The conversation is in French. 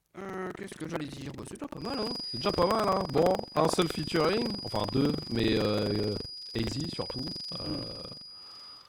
qu'est-ce que j'allais dire bah, C'est déjà pas mal. Hein. C'est déjà pas mal. Hein. Bon, ah. un seul featuring, enfin deux, mais Easy surtout. Euh, mm.